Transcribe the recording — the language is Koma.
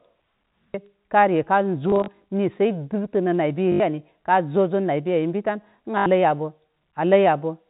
kare ka zo nisə i dətənə naybəy re ani. Ka zo zon naybi ən ay be tan in a ləy abə a ləy abə